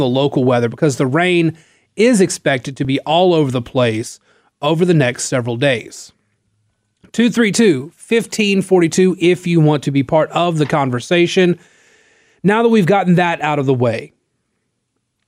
the local weather because the rain is expected to be all over the place over the next several days. 232 1542 if you want to be part of the conversation. Now that we've gotten that out of the way,